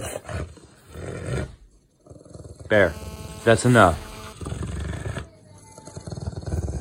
Bear, that's enough.